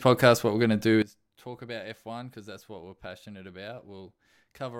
podcast, what we're going to do is talk about F1 because that's what we're passionate about. We'll cover